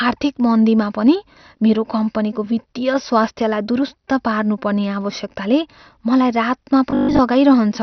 आर्थिक मन्दीमा पनि मेरो कम्पनीको वित्तीय स्वास्थ्यलाई दुरुस्त पार्नुपर्ने आवश्यकताले मलाई रातमा पनि जगाइरहन्छ।